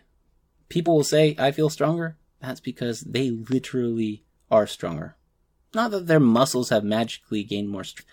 people will say, I feel stronger. That's because they literally are stronger not that their muscles have magically gained more strength,